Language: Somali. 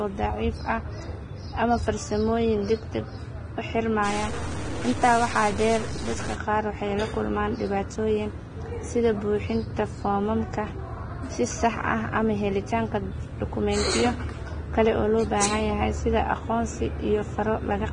oo daciif ah ama farsamooyin degdeg u xirmaya. Intaa waxaa dheer, dadka qaar waxay la kulmaan dhibaatooyin sida buuxinta foomamka si sax ah ama helitaanka dukumentiyo kale oo loo baahan yahay sida aqoonsi iyo faro laga